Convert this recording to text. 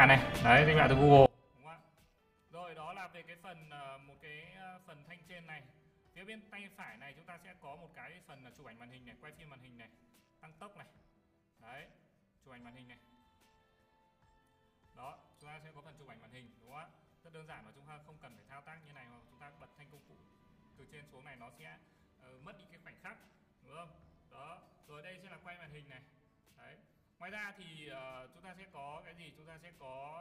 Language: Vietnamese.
này đấy danh bạ từ Google đúng không ạ rồi đó là về cái phần uh, một cái phần thanh trên này phía bên tay phải này chúng ta sẽ có một cái phần là chụp ảnh màn hình này quay phim màn hình này tăng tốc này đấy chụp ảnh màn hình này đó chúng ta sẽ có phần chụp ảnh màn hình đúng không rất đơn giản mà chúng ta không cần phải thao tác như này mà chúng ta bật thanh công cụ từ trên xuống này nó sẽ uh, mất đi cái khoảnh khắc đúng không đó rồi đây sẽ là quay màn hình này đấy ngoài ra thì uh, chúng ta sẽ có cái gì chúng ta sẽ có